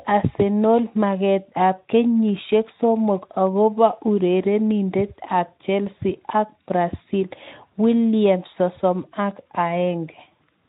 Arsenal maket ab kenyisiek somok akobo urerenindet ab Chelsea ak Brazil Willian, 31.